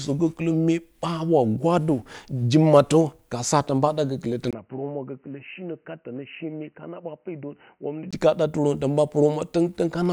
gokɨlə mye ɓa wa gwadə ji madəs ka sa toh ɓa ɗa gokɨlə tona purohumwa gokɨlə shino kat tonə she mye kana pedorə ka ɗaterən ton ɓa purohumwatonton kana